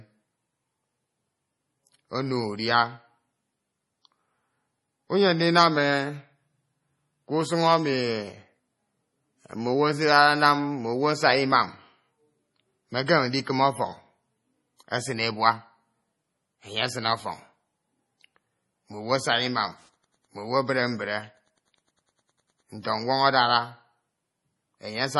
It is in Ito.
ono e udia. Umyem ndingm e ke usun emi mma owu esidada ewam mme owu asak imam, emekeme ṇdikim ofoñ esine ebua, enye esine ofoñ, mme owu esak umam, mme owu ebra mbra, ntọnwön edara, enye